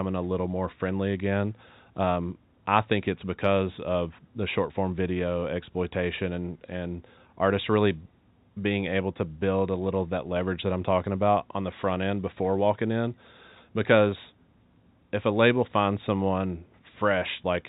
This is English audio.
a little more friendly again. Um, I think it's because of the short form video exploitation and and artists really being able to build a little of that leverage that I'm talking about on the front end before walking in, because if a label finds someone fresh like